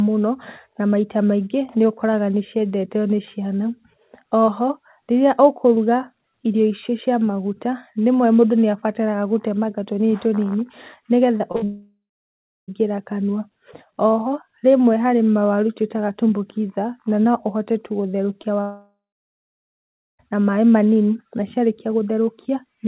mũno na maita maingĩ nĩ ũkoraga nĩ ciendetwo nĩ ciana. O ho, rĩrĩa ũkũruga irio icio cia maguta, rĩmwe mũndũ nĩ abataraga gũtemanga tũnini tũnini, nĩgetha ũndũ kũingĩra kanua. Oho rĩmwe harĩ mawaru tũĩtaga tumbukiza na no ũhote tu gũtherũkia na maĩ manini, na ciarĩkia gũtherũkia, nĩ